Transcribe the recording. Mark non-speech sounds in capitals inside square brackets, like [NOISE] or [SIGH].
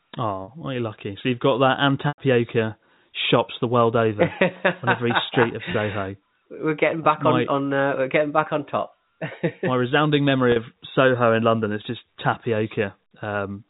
Oh, well, you're lucky. So you've got that and tapioca shops the world over [LAUGHS] on every street of Soho. We're getting That's back my... on on uh, we're getting back on top. [LAUGHS] My resounding memory of Soho in London is just tapioca. Um,